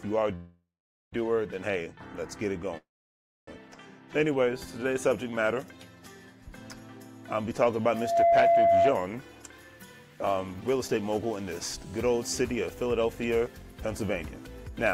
you are a doer, then hey, let's get it going. Anyways, today's subject matter, I'll um, be talking about Mr. Patrick Jeune, um, real estate mogul in this good old city of Philadelphia, Pennsylvania. Now,